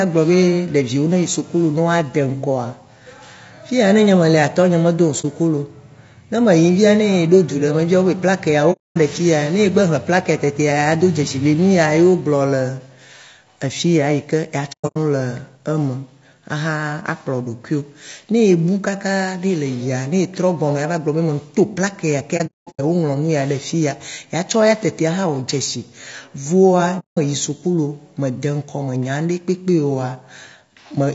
mìagblɔ be ɖeviwo ne yi sukulu ne woa de ŋkɔa, fiya ne nye malea, tɔnye me dom sukulu o, ne me yiyim via ne ye ɖo dzu ɖe me wo be plaque ya wo ɖe fiya ne egbe xle plaque ya tetea ya do dzesi be nu ya ye wo gblɔ le efiya yi ke ya tsɔ nu le eme, aha akplɔ ɖokuiwo, ne ebu kakaaa ne ele yiyia, ne trɔ gbɔnɔa ya va gblɔ be me to plaque ya ka gbɔ egbea, wo ŋlɔ nuya ɖe fiya, ya tsɔ ya tetea aha wɔ dzesi. Vɔa me yi sukulu, mede ŋkɔ menya ŋɖekpekpe oa,